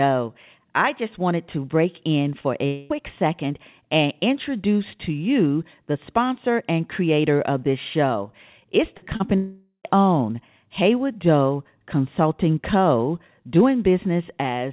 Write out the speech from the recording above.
Doe. I just wanted to break in for a quick second and introduce to you the sponsor and creator of this show. It's the company own, Haywood Doe Consulting Co., doing business as